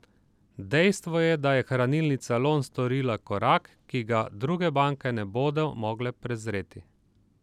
Dejstvo je, da je Hranilnica Lon storila korak, ki ga druge banke ne bodo mogle prezreti.